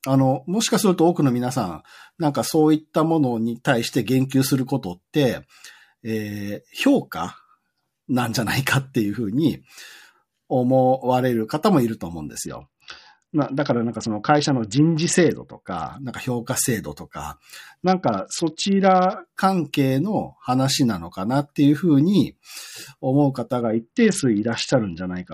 あの、もしかすると多くの皆さん、なんかそういったものに対して言及することって、えー、評価なんじゃないかっていうふうに思われる方もいると思うんですよ。な、だからなんかその会社の人事制度とか、なんか評価制度とか、なんかそちら関係の話なのかなっていうふうに思う方が一定数いらっしゃるんじゃないか